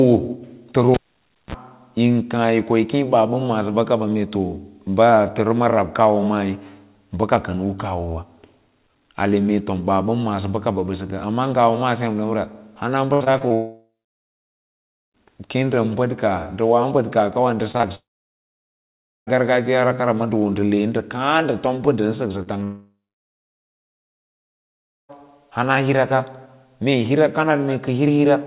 təro yín kǎǎ ko yi keẽ ɓaa bə ma’asə bəkaba ba, mee to təma raɓ kaɓa mai bəka kən u kaa wowa aa men tom bet ɓə ma’aī bəkaɓa bə səkə, amma ngawa ma sem ɗəm ra, hana bəsa ko keẽ ndən bəd kaah, ndə woa bəd kaah ka wa ndə sal gar gajiyara kara ndə wo ndə le’en ndə kǎǎ fom mbə ndən səksə tang hana hira sa, mee hira kaan mee ka jiri kaya